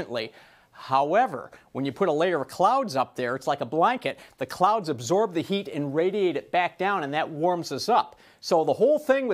However, when you put a layer of clouds up there, it's like a blanket. The clouds absorb the heat and radiate it back down, and that warms us up. So the whole thing with